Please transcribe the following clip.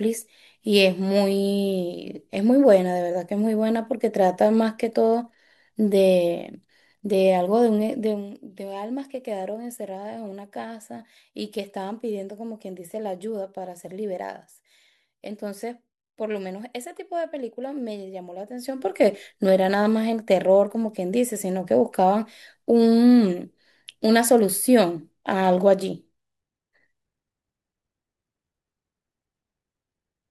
y es muy, es muy buena, de verdad que es muy buena porque trata más que todo de algo de, un, e- de, un- de almas que quedaron encerradas en una casa y que estaban pidiendo, como quien dice, la ayuda para ser liberadas. Entonces, por lo menos ese tipo de película me llamó la atención porque no era nada más el terror, como quien dice, sino que buscaban un, una solución a algo allí.